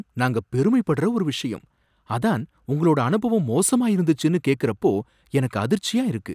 நாங்க பெருமைப்படுற ஒரு விஷயம், அதான் உங்களோட அனுபவம் மோசமா இருந்துச்சுன்னு கேக்குறப்போ எனக்கு அதிர்ச்சியா இருக்கு.